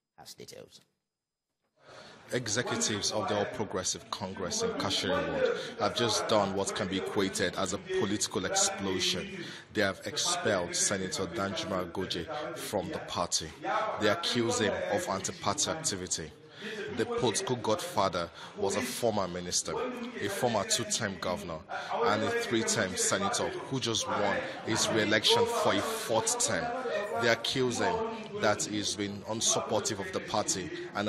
has details executives of the All Progressive Congress in Kashere Ward have just done what can be equated as a political explosion. They have expelled Senator Danjuma Goje from the party. They accuse him of anti-party activity. The political godfather was a former minister, a former two-time governor, and a three-time senator who just won his re-election for a fourth term they accuse him that he's been unsupportive of the party and